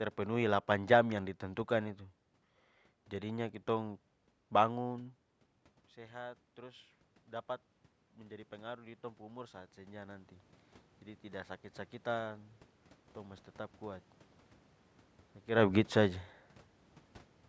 terpenuhi delapan jam yang ditentukan itu. Jadinya kitong bangun, sehat, trus dapat menjadi pengaruh di tong pu umur saat senja nanti. Jadi, tidak sakit-sakitan, tong masih tetap kuat. Sa kira begitu saja.